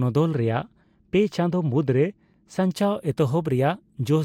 ᱵᱚᱱᱚᱫᱚᱞ ᱨᱮᱭᱟᱜ ᱯᱮ ᱪᱟᱸᱫᱚ ᱢᱩᱫᱽ ᱨᱮ ᱥᱟᱱᱪᱟᱣ ᱮᱛᱚᱦᱚᱵ ᱨᱮᱭᱟᱜ ᱡᱚᱥ